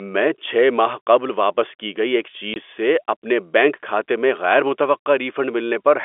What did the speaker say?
میں چھ ماہ قبل واپس کی گئی ایک چیز سے اپنے بینک کھاتے میں غیر متوقع ری فنڈ ملنے پر